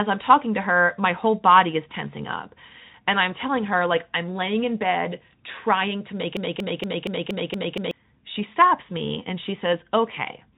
as I'm talking to her, my whole body is tensing up. And I'm telling her like I'm laying in bed trying to make she stops me and she says, "Okay."